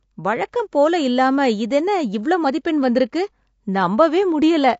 வழக்கம்போல இல்லாம இதென்ன இவ்ளோ மதிப்பெண் வந்திருக்கு, நம்பவே முடியல!